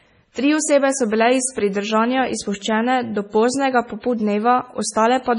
Tri osebe so bile iz pridržanja izpuščene do poznega popoldneva, ostale pa